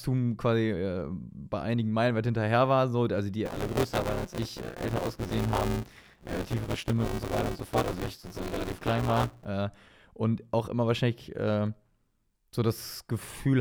Wachstum quasi äh, bei einigen Meilen weit hinterher war, so, also die alle größer waren als ich, äh, älter ausgesehen haben, äh, tiefere Stimme und so weiter und so fort. Also ich sozusagen relativ klein war äh, und auch immer wahrscheinlich äh, so das Gefühl